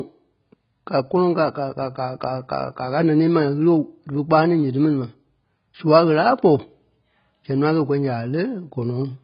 oo, ka kɔ́nɔŋ ka- ka- ka- ka- ka- ka- kakaa nɛnîi ma ɣiri-oo, dífe kpáaŋ ní nyiti mɛni ma. Sua ɣele a ɓɔ̀, zɛŋ nɔ́ a kɛ̂ kɔ́rii nya a lé, gɔnɔŋ.